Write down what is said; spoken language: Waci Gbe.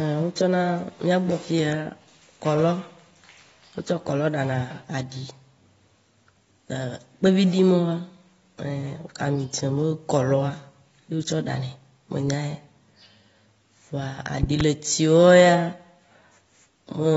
wotsɔna mìagbɔ fiya, kɔlɔ, wotsɔ kɔlɔ ɖana aɖi. kpeviɖi mawoa, amidzĩ be kɔlɔ a ye wotsɔ ɖanae menya eya, vɔa aɖiletiwo ya,